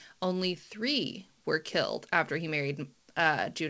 only three were killed after he married uh, Judith